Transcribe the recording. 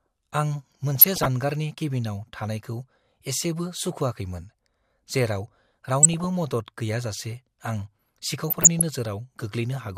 आं मोनसे जानगारनि केबिनआव थानायखौ एसेबो सुखुआखैमोन, जेराव रावनिबो मदद गैयाजासे आं सिखावफोरनि नोजोराव गोग्लैनो